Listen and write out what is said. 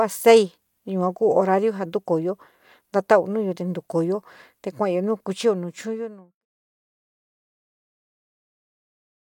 a sei yua ku horario ja ntukooyo natau noyo ntu kooyo kuayo un kuchio, un chuuyo, un kítíyo kuayo.